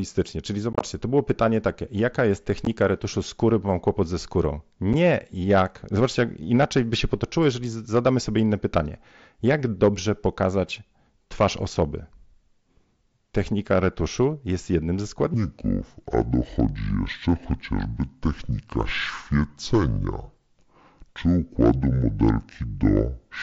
holistycznie. Czyli zobaczcie, to było pytanie takie, jaka jest technika retuszu skóry, bo mam kłopot ze skórą. Nie jak, zobaczcie, jak inaczej by się potoczyło, jeżeli zadamy sobie inne pytanie. Jak dobrze pokazać twarz osoby. Technika retuszu jest jednym ze składników, a dochodzi jeszcze chociażby technika świecenia czy układu modelki do